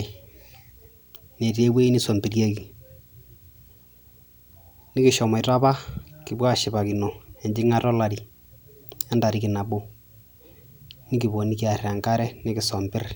netii ewoi niswambilieki, nekishomoita apa kipuo ashipakino enjing'ata olari entariki nabo, nekipuo nekiar enkare nekisuambir